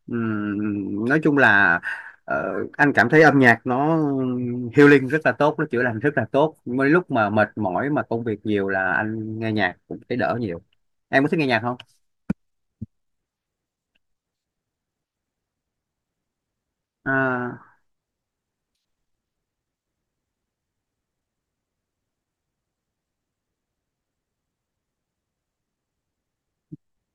Ừm, nói chung là ờ, anh cảm thấy âm nhạc nó healing rất là tốt nó chữa lành rất là tốt mấy lúc mà mệt mỏi mà công việc nhiều là anh nghe nhạc cũng thấy đỡ nhiều em có thích nghe nhạc không À,